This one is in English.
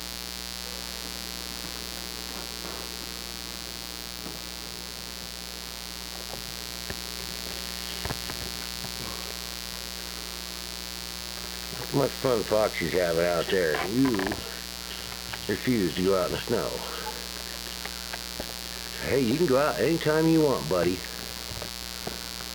How much fun Foxy's having out there, you refuse to go out in the snow. Hey, you can go out anytime you want, buddy.